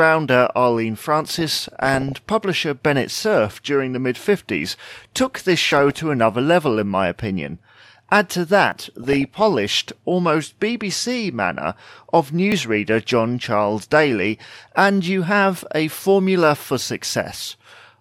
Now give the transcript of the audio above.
rounder Arlene Francis and publisher Bennett Cerf during the mid 50s took this show to another level, in my opinion. Add to that the polished, almost BBC manner of newsreader John Charles Daly, and you have a formula for success.